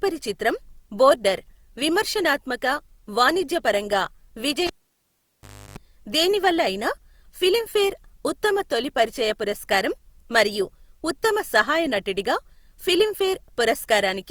చిత్రం బోర్డర్ విమర్శనాత్మక, వాణిజ్యపరంగా విజయం దేని వల్ల అయిన ఫిలింఫేర్ ఉత్తమ తొలి పరిచయ పురస్కారం మరియు ఉత్తమ సహాయ నటుడిగా ఫిలింఫేర్ పురస్కారానికి